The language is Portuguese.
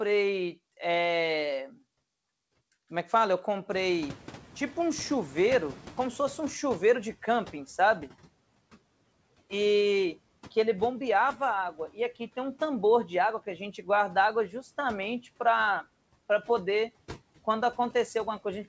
comprei, é, como é que fala? Eu comprei tipo um chuveiro, como se fosse um chuveiro de camping, sabe? E que ele bombeava a água. E aqui tem um tambor de água que a gente guarda água justamente para para poder quando acontecer alguma coisa a gente